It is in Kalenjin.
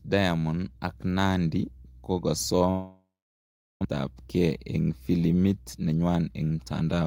diamond ak Nandi kokosam ap ng'e en filimbit nenywan en mitsndao